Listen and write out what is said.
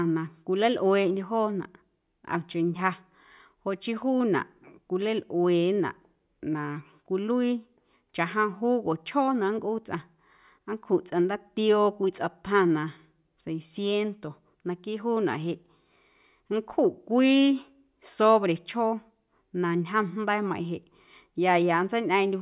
na cwilalꞌueeꞌndye joonaꞌ ntꞌomcheⁿ ntyja joꞌ chii juunaꞌ cwileilꞌuenaꞌ na cwiluii chaꞌjom jugochjoo na nncꞌuu tsꞌaⁿ nncjuꞌ tsꞌaⁿ ndaatioo tsꞌom cwii tjaⁿ na seiscientos naquiiꞌ juunaꞌ jeꞌ nncjuꞌ cwii sobrechjoo na ñjom jnda̱a̱meiⁿꞌ jeꞌ ya ya nntseiñꞌeeⁿꞌndyuꞌ